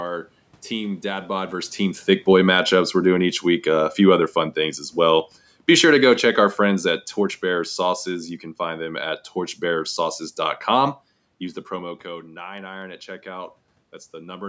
our team dad bod versus team thick boy matchups we're doing each week, a few other fun things as well. Be sure to go check our friends at Torchbearer Sauces. You can find them at torchbearersauces.com. Use the promo code 9iron at checkout. That's the number